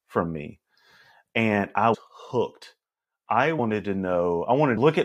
from me, and I hooked. I wanted to know, I wanted look at